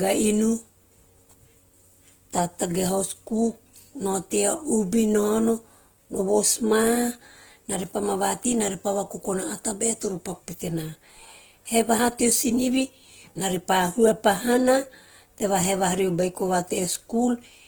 a inu, tatagi a haus kuk nao tea ubi naono, nao vosma ena repama vatei na repa vakoka a tabae toro paku pete na. Hae voha teo siuivi ena repa hua pahana tea vahae vaha reo beiko va tea skul,